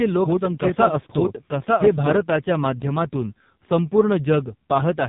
लोकसंख्येचा स्फोट कसा असतो हे भारताच्या माध्यमातून संपूर्ण जग पाहत